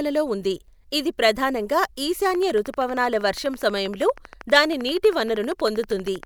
ఉంది, ఇది ప్రధానంగా ఈశాన్య రుతుపవనాల వర్షం సమయంలో దాని నీటి వనరును పొందుతుంది.